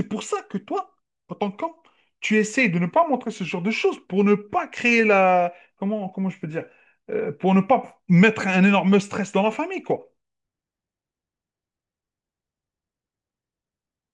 pour ça que toi, en tant qu'homme, tu essayes de ne pas montrer ce genre de choses pour ne pas créer la... Comment, comment je peux dire? Euh, pour ne pas mettre un énorme stress dans la famille, quoi.